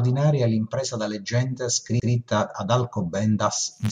Straordinaria l'impresa da leggenda scritta ad Alcobendas, in